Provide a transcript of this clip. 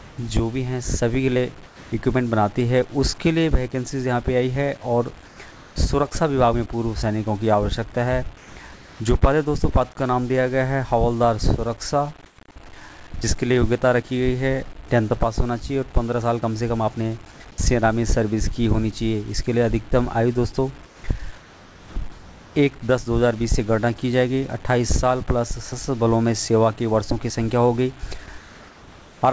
जो भी हैं सभी के लिए इक्विपमेंट बनाती है उसके लिए वैकेंसीज़ यहाँ पे आई है और सुरक्षा विभाग में पूर्व सैनिकों की आवश्यकता है जो पद है दोस्तों पद का नाम दिया गया है हवलदार सुरक्षा जिसके लिए योग्यता रखी गई है टेंथ पास होना चाहिए और पंद्रह साल कम से कम आपने सेना में सर्विस की होनी चाहिए इसके लिए अधिकतम आयु दोस्तों एक दस दो हज़ार बीस से गणना की जाएगी अट्ठाईस साल प्लस सशस्त्र बलों में सेवा के वर्षों की संख्या होगी